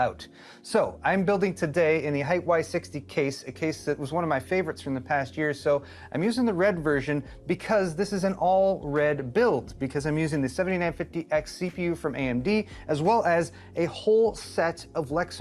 out. So I'm building today in the Hyte Y60 case, a case that was one of my favorites from the past year, so I'm using the red version because this is an all red build, because I'm using the 7950X CPU from AMD, as well as a whole set of